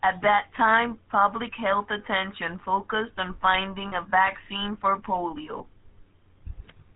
At that time, public health attention focused on finding a vaccine for polio.